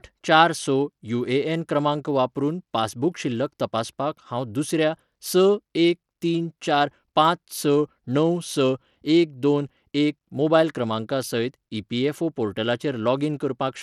चार स युएएन क्रमांक वापरून पासबुक शिल्लक तपासपाक हांव दुसऱ्या स एक तीन चार पांच स णव स एक दोन एक मोबायल क्रमांका सयत ईपीएफओ पोर्टलाचेर लॉगीन करपाक